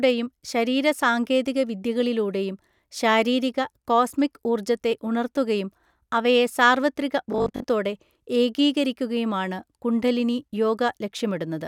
ശരീര സാങ്കേതിക വിദ്യകളിലൂടെയും ശാരീരിക, കോസ്മിക് ഊർജ്ജത്തെ ഉണർത്തുകയും, അവയെ സാർവത്രിക ബോധത്തോടെ ഏകീകരിക്കുകയുമാണ് കുണ്ഡലിനി യോഗ ലക്ഷ്യമിടുന്നത്.